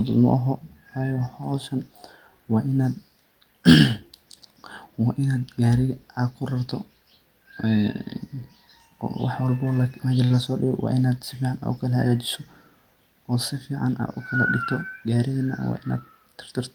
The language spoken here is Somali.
maahn, hooshan Ina Gaarika caga kurartoh, ee wax walbo mesha la so deegoh wa Ina kala hagajeeoh oo sufacan u kalaga degtoh si tartiib.